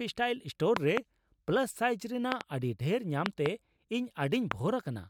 lifestyle store ᱨᱮ plus size ᱨᱮᱱᱟᱜ ᱟᱹᱰᱤ ᱰᱷᱮᱨ ᱧᱟᱢᱛᱮ ᱤᱧ ᱟᱹᱰᱤᱧ ᱵᱷᱳᱨ ᱟᱠᱟᱱᱟ